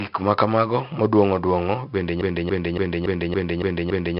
Gik ma kamago moduong'o duong'o bende